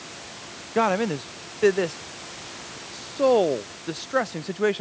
God, I'm in this, this soul distressing situation.